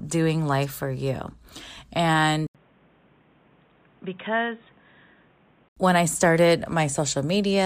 doing life for you. And because when I started my social media,